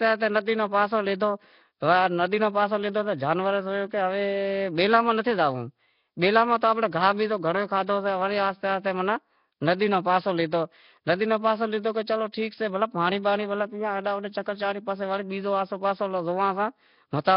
آہستے ندی ماہ پاسو ڈیتو ڈیتو جانوراں ناں زوئینتیں کہ ہوے بیلاں ماہ نتھے زاواں، بیلاں ماں گاہ باہ گھنڑو ئے کھادہو وڑے ندیےرو پاسو لیتو وچارو کہے ٹھیک سئے بیلی پانڑی بانڑی پیواں ہیڈاں ہوڈاں چکر بکر چاں پسے بیزو آسو پاسو زوئاں متاں